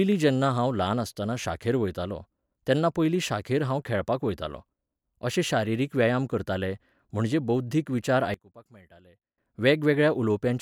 पयलीं जेन्ना हांव ल्हान आसतना शाखेर वयतालों, तेन्ना पयलीं शाखेर हांव खेळपाक वयतालों. अशे शारिरीक व्यायाम करताले, म्हणजे बौध्दीक विचार आयकुपाक मेळटाले, वेगवेगळ्या उलोवप्यांचे